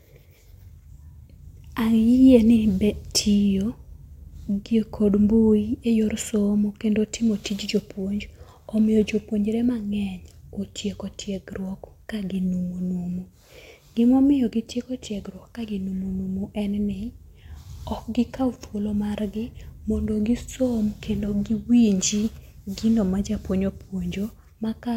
Ayie ni be tiyo gi kod mbui e yor somo kendo timo tij jopuonj omiyo jopuonjre mang'eny otieko tiegruok ka gi numu. Gimomiyo gitieko tiegruok ka ginumu numu en ni ok gikaw thuolo mar gi mondo gisom kendo giwinji gino ma japuonj opuonjo ma ka